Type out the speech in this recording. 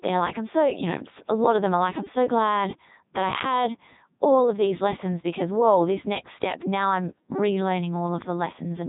they're like, I'm so, you know, a lot of them are like, I'm so glad that I had all of these lessons because whoa this next step now i'm relearning all of the lessons and